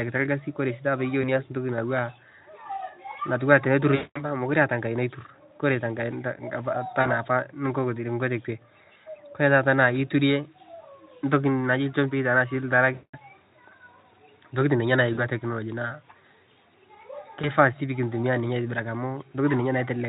irkasin oree sii pee iyeu naayau naa tiatu alchampa mekuree eyata enaa apa ninkoko oree taata naa keiturie iltarakita ntokiting' ninye nayawua technology